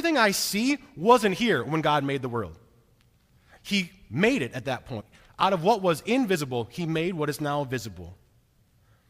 I see wasn't here when God made the world. He made it at that point. Out of what was invisible, He made what is now visible.